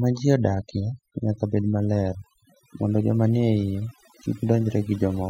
ji dakie nyaka bed maler mondo joma nie iye kik donjre gi jomoko.